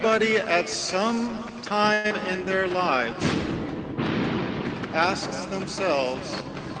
at some time in their lives asks themselves,